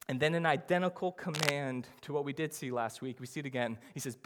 And then an identical command to what we did see last week. We see it again. He says,